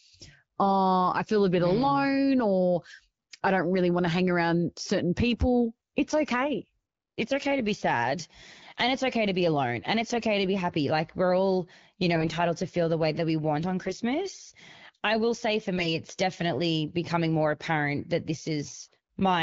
oh, I feel a bit mm. alone or I don't really want to hang around certain people. It's okay. It's okay to be sad. And it's okay to be alone and it's okay to be happy. Like we're all, you know, entitled to feel the way that we want on Christmas. I will say for me, it's definitely becoming more apparent that this is my